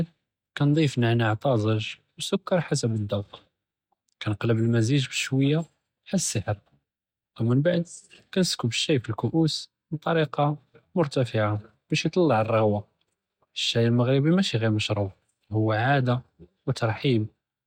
כנציף נענאע טאזג' אוא סכר חסב א־ד'וק, כנקלב אלמזיג' בשוייא ע'סחר, אוא מןבעד כנסכב א־שאי פי אלכּוּאס בטּריקה מרתפעה באש יטלע א־רע'וה, א־שאי אלמגרבי מאשי ע'י משרוב הוא עאד ותרחיב